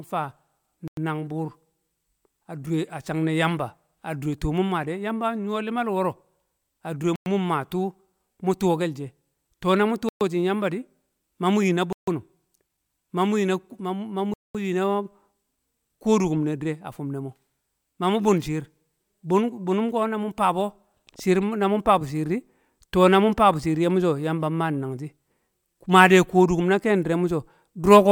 faa nang buur a chang ne buur a change ne yamba a dure tuu mun made. Yamba yang nyo limal woro a dure mun maa tuu mu tuwo kel she. to na mu tuwo shin yamba di, mamu yi na bunun mamu nyi na- mamu yi na- kodukukum ne dire a fum ne mo. Ma mu bun shiir to burum ko na mun faa bo, shiir na mur dang bu shiir di, to, na mun faa bu shiir di ye mu so yamba nman nang shi, maa de kodukum na ken dire mu so, duro ko